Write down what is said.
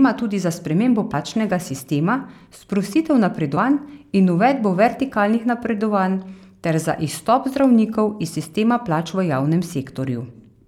tudi za spremembo plačnega sistema, sprostitev napredovanj in uvedbo vertikalnih napredovanj ter za izstop zdravnikov iz sistema plač v javnem sektorju.